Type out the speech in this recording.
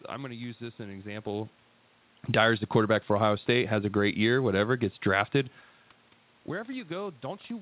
I'm going to use this as an example. Dyer's the quarterback for Ohio State, has a great year, whatever, gets drafted. Wherever you go, don't you